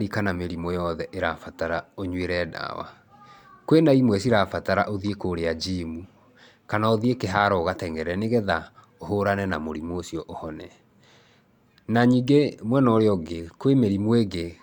kana mĩrimũ yothe ĩrabatara ũnyuĩre ndawa. Kwĩna imwe cirabatara ũthiĩ kũria njimu kana ũthiĩ kĩharo ũgateng'ere nĩgetha ũhũrane na mũrimũ ũcio, ũhone. Na ningĩ mwena ũrĩa ũngĩ, kwĩ mĩrimũ ĩngĩ